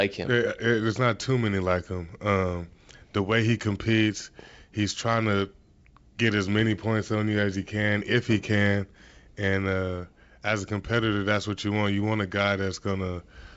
like him. There, there's not too many like him. Um, the way he competes, he's trying to get as many points on you as he can, if he can. And uh, as a competitor, that's what you want. You want a guy that's gonna